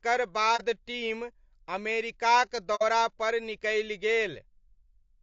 एकर बाद टीम अमेरिकाक दौरापर निकलि गेल।